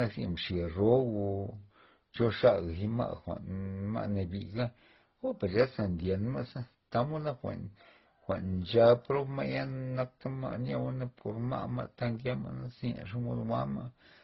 zi mxia ro o cho xaja thi ma' jwa'n ma' nabija o per zyasa ndyen ma'za tamod nak jwa'n ncha prob ma'ya, nat ma' nyeo por ma'-ma' nkeo ze na ze jwa'ma